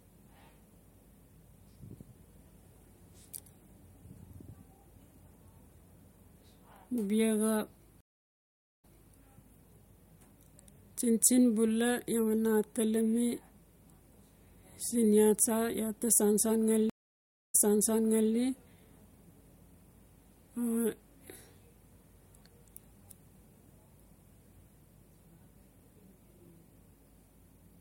biaxa tsintsin bula iaa wena atalami siin iaa tsa iaa ta sansan ngali. iaa